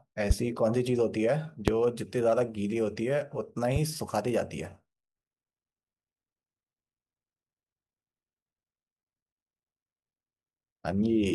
ऐसी कौन सी चीज होती है जो जितनी ज्यादा गीली होती है उतना ही सुखाती जाती है हाँ